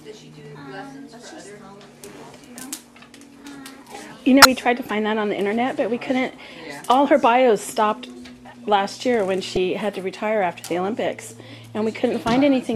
Does she do um, lessons for other people, do you know? Uh, you know, we tried to find that on the internet, but we couldn't. Yeah. All her bios stopped last year when she had to retire after the Olympics, and we couldn't find anything